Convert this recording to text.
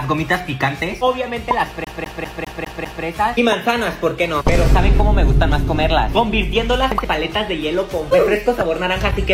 gomitas picantes, obviamente las fresas y manzanas, ¿por qué no? Pero ¿saben cómo me gustan más comerlas? Convirtiéndolas en paletas de hielo con refresco sabor naranja, así que